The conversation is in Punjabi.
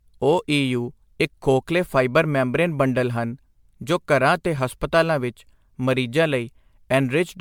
ਓਈਯੂ ਇੱਕ ਖੋਖਲੇ ਫਾਈਬਰ ਮੈਂਬਰੇਨ ਬੰਡਲ ਹਨ, ਜੋ ਘਰਾਂ ਤੇ ਹਸਪਤਾਲਾਂ ਵਿੱਚ ਮਰੀਜ਼ਾਂ ਲਈ ਐਨਰਿਚਡ